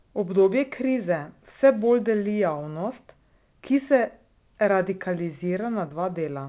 Obdobje krize vse bolj deli javnost, ki se radikalizira na dva dela.